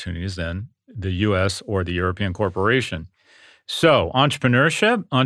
opportunities than the US or the European corporation. So, entrepreneurship,